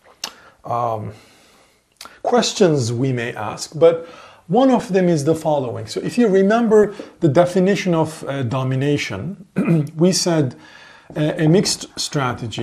um, questions we may ask, but one of them is the following. So, if you remember the definition of uh, domination, we said uh, a mixed strategy.